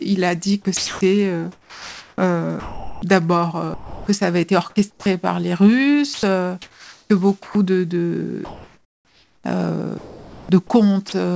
il a dit que c'était euh, euh, d'abord euh, que ça avait été orchestré par les Russes, que beaucoup de, de, comptes